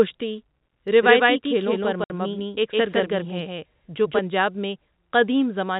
کشتی روایتی کھیلوں پر مبنی ایک سرگرمی ہے، جو پنجاب میں قدیم زمانے